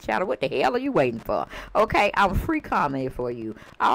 channel, what the hell are you waiting for? Okay, I'm free commenting for you all